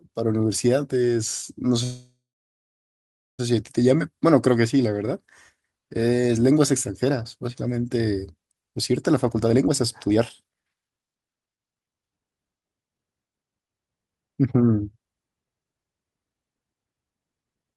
para universidad es, no sé si a ti te llame, bueno, creo que sí, la verdad, es lenguas extranjeras. Básicamente, pues irte a la Facultad de Lenguas a estudiar. Ujú.